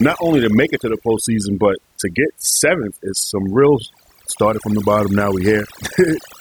not only to make it to the postseason, but to get seventh is some real started from the bottom. Now we here